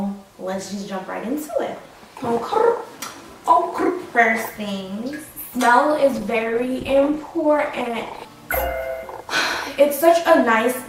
let's just jump right into it. Okay. Okay. First things. Smell is very important. It's such a nice